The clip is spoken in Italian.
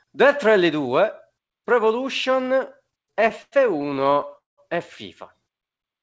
Death Rally 2, Prevolution, F1 e FIFA.